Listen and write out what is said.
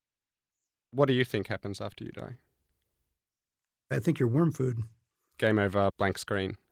What do you think happens after you die? I think you're worm food. Game over, blank screen.